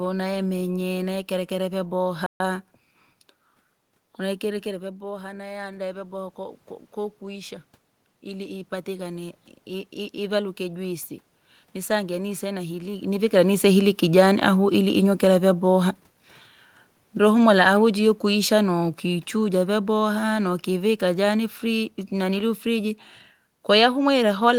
nayamnye nayakerekere vyaboha. Nayakerekere vyaboha naiyandaa vyaboha kou- kou- kokwisha ili ipatikane i- i- ivaluke juisi, nisange nise na iliki nivikira nise iliki jani ahu ili inyukire vyaboha. ndru humula ahu jiyo kuisha nokwishuja vyaboha, nokivika jani furi nanilia friji, koya humwire hola